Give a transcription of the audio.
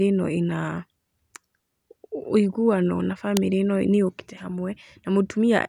ĩyo ĩrĩ naũigũano na bamĩrĩ ĩno nĩyũkĩte hamwe, na mũtumia